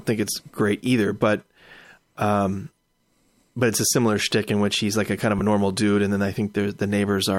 think it's great either. But, um, but it's a similar shtick in which he's like a kind of a normal dude, and then I think the neighbors